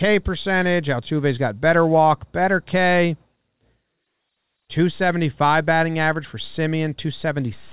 K percentage. Altuve's got better walk, better K. 275 batting average for Semien, 277